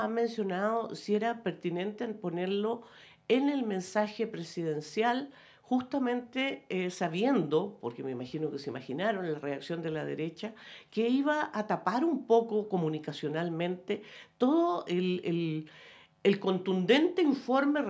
han mencionado si era pertinente ponerlo en el mensaje presidencial, justamente eh, sabiendo, porque me imagino que se imaginaron la reacción de la derecha, que iba a tapar un poco comunicacionalmente todo el contundente informe